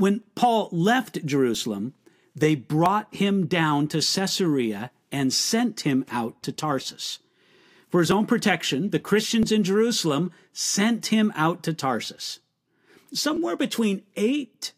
When Paul left Jerusalem, they brought him down to Caesarea and sent him out to Tarsus. For his own protection, the Christians in Jerusalem sent him out to Tarsus. Somewhere between eight